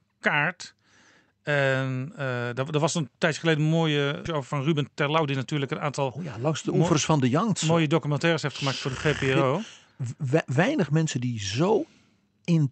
kaart. En uh, eh, er was een tijdje geleden een mooie over van Ruben Terlouw. Die natuurlijk een aantal... Oh ja, langs de oevers van de Yangtze. Mooie documentaires heeft gemaakt voor de GPO. Weinig mensen die zo